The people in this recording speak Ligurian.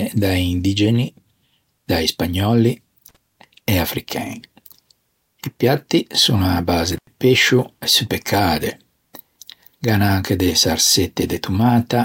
da-i indigeni da-i spagnòlli e africhen. I piati son à base pescio e suppe cade. Gh'an anche de sarsette de tomata